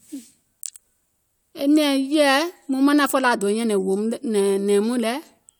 e nɛ̀ɛŋ yɛ̀ɛ muŋ manȧŋ felaaȧ do nyɛ̀nɛ̀ŋ nɛ̀ɛ̀ŋ muìŋ lɛ